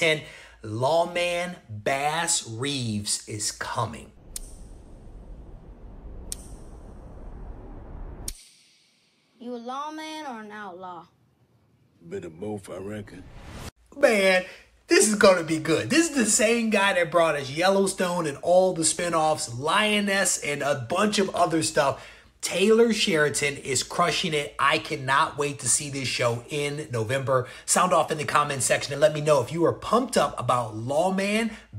Lawmen Bass Reeves is coming. You a lawman or an outlaw? Bit of both, I reckon. Man, this is going to be good. This is the same guy that brought us Yellowstone and all the spinoffs, Lioness, and a bunch of other stuff. Taylor Sheridan is crushing it. I cannot wait to see this show in November. Sound off in the comment section and let me know if you are pumped up about Lawmen